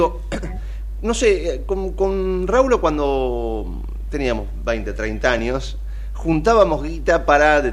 digo, no sé, eh, con, Raúl cuando teníamos 20, 30 años, juntábamos guita para